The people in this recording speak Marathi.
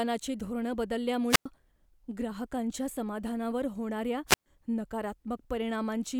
दुकानाची धोरणं बदलल्यामुळं ग्राहकांच्या समाधानावर होणाऱ्या नकारात्मक परिणामांची